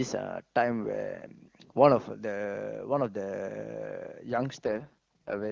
this uh time when one of the one of the youngster a ver~